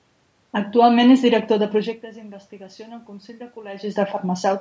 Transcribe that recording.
Actualment és director de Projectes i Investigació en el Consell de Col·legis de Farmacèutics